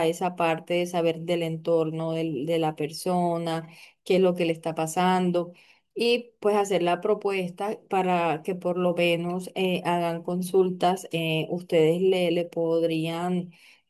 esa parte de saber del entorno del- de la persona, qué es lo que le está pasando. Y pues hacer la propuesta para que por lo menos eh, hagan consultas. eh, ustedes le, le podrían